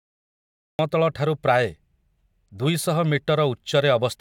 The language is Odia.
ସମତଳଠାରୁ ପ୍ରାଏ, ଦୁଇ ଶହ ମିଟର ଉଚ୍ଚରେ ଅବସ୍ଥିତ